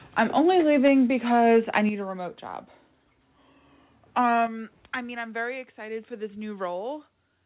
I'm only leaving because I need a remote job. Um, I mean, I'm very excited for this new role